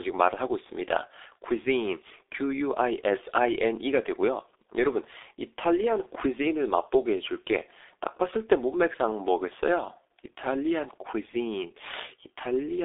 지금 말을 하고 있습니다. 퀴즈인 Q-U-I-S-I-N-E가 되고요. 여러분 이탈리안 퀴즈인을 맛보게 해줄게 딱 봤을 때 문맥상 뭐겠어요? 이탈리안 cuisine. 이탈리안